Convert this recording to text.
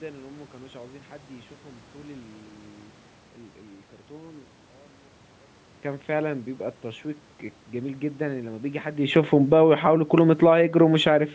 ان هم ما كانوش عاوزين حد يشوفهم طول ال... ال... الكرتون اه ان هم بيتحركوا فكان فعلا بيبقى التشويق جميل جدا يعني لما بيجي حد يشوفهم بقى ويحاولوا كلهم يطلعوا يجروا ومش عارف